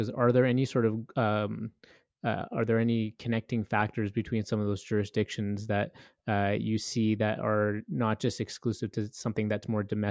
is are there any sort of um, uh, are there any connecting factors between some of those jurisdictions that uh, you see that are not just exclusive to something that's more domestic